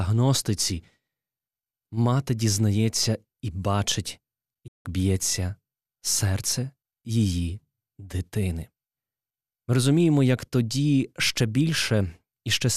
діагностиці мати дізнається і бачить, б'ється серце її дитини. Ми розуміємо, як тоді ще більше і ще